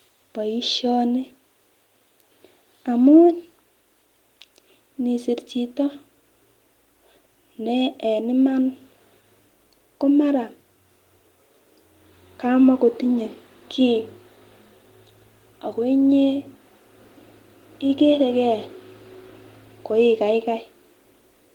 boishoni amun nisir chito ne en Iman komara komokokonye kii ako inyee ikeregee ko igaigai